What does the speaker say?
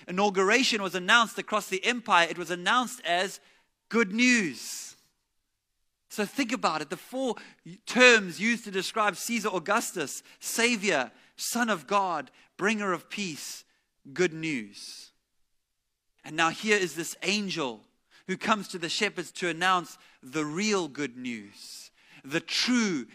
inauguration was announced across the empire, it was announced as good news. So think about it. The four terms used to describe Caesar Augustus Savior, Son of God, Bringer of Peace, Good News. And now here is this angel who comes to the shepherds to announce the real good news, the true